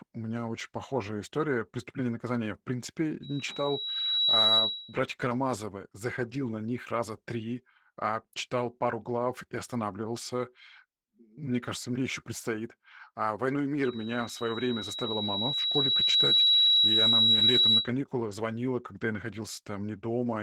У меня очень похожая история. «Преступление и наказание» я, в принципе, не читал. А, «Братья Карамазовы» заходил на них раза три, а, читал пару глав и останавливался. Мне кажется, мне еще предстоит. А «Войну и мир» меня в свое время заставила мама в школе прочитать, и она мне летом на каникулах звонила, когда я находился там не дома,